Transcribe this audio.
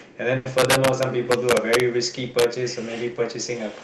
and then furthermore some people do a very risky purchase so maybe purchasing a